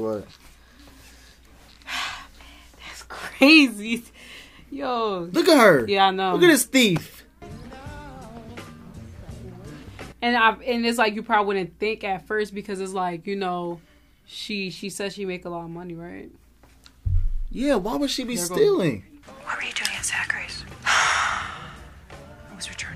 what? Man, that's crazy. Yo. Look at her. Yeah, I know. Look at this thief. and I and it's like you probably wouldn't think at first because it's like you know, she she says she make a lot of money, right? Yeah, why would she be They're stealing? Going, what were you doing at Zachary's? I was returning